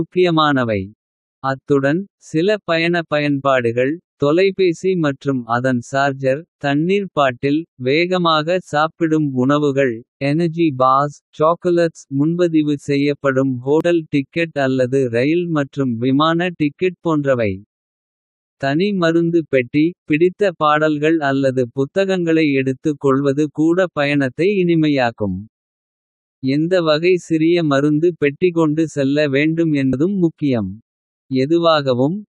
முக்கியமானவை அத்துடன். சில பயண பயன்பாடுகள் தொலைபேசி மற்றும். அதன் சார்ஜர் தண்ணீர் பாட்டில் வேகமாக சாப்பிடும். உணவுகள் முன்பதிவு செய்யப்படும். ஹோட்டல் டிக்கெட் அல்லது ரயில் மற்றும் விமான. டிக்கெட் போன்றவை தனி மருந்து பெட்டி பிடித்த. பாடல்கள் அல்லது புத்தகங்களை எடுத்துக் கொள்வது கூட. பயணத்தை இனிமையாக்கும்.எந்த வகை சிறிய மருந்து. பெட்டிகொண்டு செல்ல வேண்டும் என்பதும் முக்கியம். எதுவாகவும்